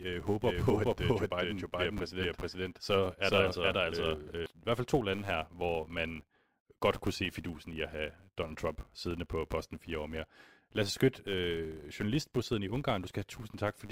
øh, håber på, at øh, Joe Biden bliver præsident, så er der altså øh, i hvert fald to lande her, hvor man godt kunne se fidusen i at have Donald Trump siddende på posten fire år mere. Lasse Skødt, øh, journalist på siden i Ungarn, du skal have tusind tak, fordi